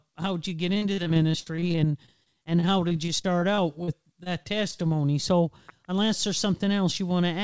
how'd you get into the ministry and and how did you start out with that testimony. So, unless there's something else you want to